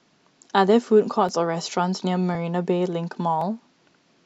are there food courts or restaurants near Marina Bay Link Mall